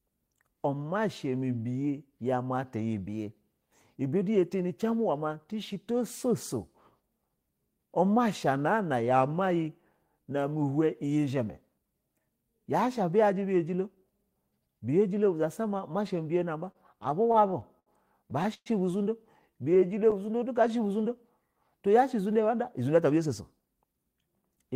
Umasha mabiya ma mala iyi biyi ibe du ya tani ci ma tishi to soso ibe po do yo tani cin ma tish ta mu na ma hewn ma ki zhimi yashi abu yaji beyojilo yashe ba zasa uma sha mibiyi abu uca bub a shi buzudo biya jilo buzudo du ka she buzudo tsi yashi uzunda ata ada uzuda al abuzha ba soso